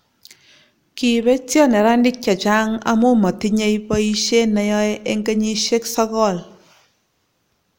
kibotio neranik che chang' amu matinyei boisie ne yoe eng' kenyisiek sokol